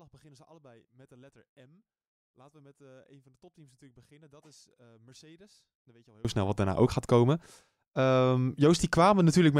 beginnen ze allebei met de letter M. Laten we met eh, een van de topteams natuurlijk beginnen. Dat is eh, Mercedes. Dan weet je al heel snel wat daarna ook gaat komen. Ehm, Joost, die kwamen natuurlijk